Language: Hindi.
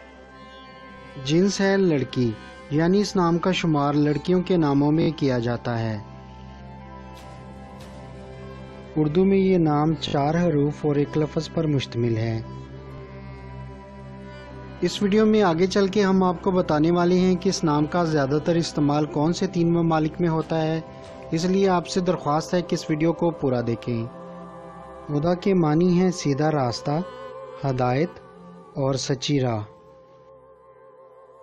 जिन्स है लड़की यानी इस नाम का शुमार लड़कियों के नामों में किया जाता है उर्दू में ये नाम चार हरूफ और एक लफज पर मुश्तमिल है इस वीडियो में आगे चल के हम आपको बताने वाले हैं कि इस नाम का ज़्यादातर इस्तेमाल कौन से तीन ममालिक में होता है इसलिए आपसे दरख्वास्त है कि इस वीडियो को पूरा देखें उदा के मानी हैं सीधा रास्ता हदायत और सच्ची राह